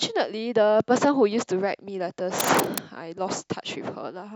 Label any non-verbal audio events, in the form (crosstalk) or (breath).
unfortunately the person who used to write me letters (breath) I lost touch with her lah